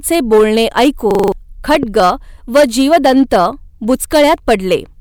बोलणे ऐकून खड्ग व जीवदन्त बुचकळयात पडले.